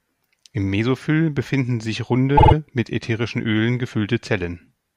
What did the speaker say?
Im Mesophyll befinden sich runde, mit ätherischen Ölen gefüllte Zellen.